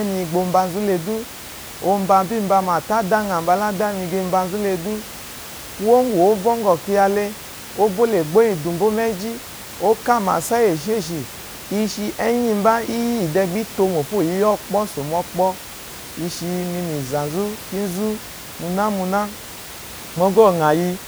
mi gba o mba nzú le dú, o mbambímba má tà ádá ŋa mbala ádá mi gba o mba nzú le dú. Kwúyè úŋgù ó vɔ́ŋgɔ̀ kyiyau éyi yí ŋa yí ɛ́ŋwú ŋɔ gbó, ŋǎ nɔ̀ŋgɔ íyì gbà i fa tee káa vɔ́ŋgɔ̀, a kwu úmbà dɛɛ gbà ò rê mbâ kwókpo ìwàmà la ò sò mbâ kwókpo ìwàmà, kwókpo ìwàmà àwù kwǔ shi ŋɔ, kwú nɔ̀ŋgɔ ŋɔ mà, ŋǎ kwu onzu úwù èshêshì, ŋǎ kwu onzu úwakwúú mu ɛ́zhí, ŋǎ kwu onzu úwù ŋǎ za la ɛ́zhí ɛlɛ nvɛ̀ɛ̀ ŋà yí ɛ̀gwuzɛ égó. Úmbà dɛɛ gbà o yi mìza la ɛ́zhíi nzú gbà o yi mìyí ɔgwuz le, ó bó la ègbó íyì ìdù mbó mɛ́zhí, ó ká àmàsa íyì èshêshì. I shi, ɛ́nyíi mbá í yi íyì dɛɛ gbá í tomò fô, íyɔ́kpɔ́ sò mɔ́kpɔ́. I shi mi mìzà nzú, kínzú, munámuná, mɔgɔ́ wù ŋà yi,